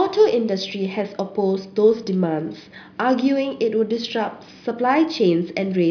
auto industry has opposed those demands arguing it would disrupt supply chains and raise